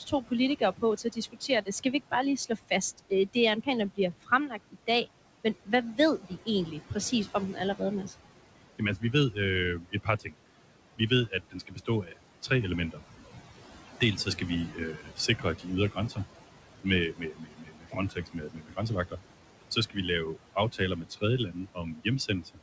to politikere på til at diskutere det, skal vi ikke bare lige slå fast, øh, det er en plan, der bliver fremlagt i dag, men hvad ved vi egentlig præcis om den allerede, Mads? Jamen altså, vi ved øh, et par ting. Vi ved, at den skal bestå af tre elementer. Dels så skal vi øh, sikre de ydre grænser med, med, med, med, med Frontex, med, med, med grænsevagter. Så skal vi lave aftaler med tredje lande om hjemsendelser.